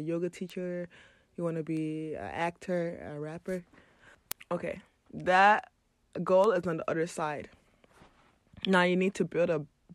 yoga teacher? You want to be an actor, a rapper? Okay, that goal is on the other side. Now you need to build a